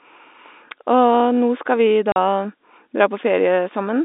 Og nå skal vi da dra på ferie sammen.